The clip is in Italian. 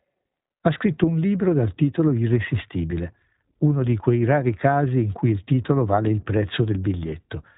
ha scritto un libro dal titolo Irresistibile, uno di quei rari casi in cui il titolo vale il prezzo del biglietto.